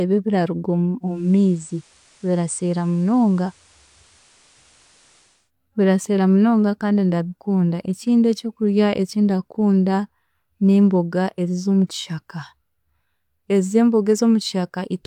ebi- ebiraruga omu omu miizi biraseera munonga. Biraseera munonga kandi ndabikunda. Ekindi ekyokurya ekindakunda n'emboga ez'omukishaka. Ez'emboga ez'omukishka itwe